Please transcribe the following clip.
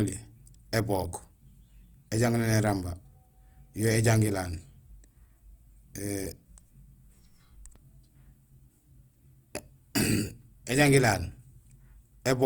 noli: ébook, éjangilaan éramba, yo éjangilaa, éjangilaa,